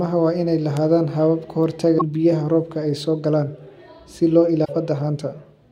waa inay lahaadaan habab ka hortagaya biyaha roobka ay soo galaan si loo nadaafadda haanta.